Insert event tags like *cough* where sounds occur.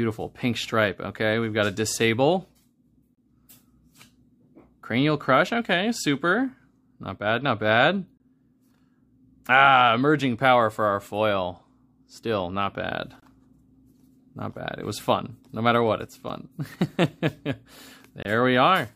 beautiful pink stripe. Okay, we've got a disable. Cranial Crush, okay, super. Not bad, not bad. Ah, Emerging Power for our foil. Still, not bad. Not bad. It was fun. No matter what, it's fun. *laughs* there we are.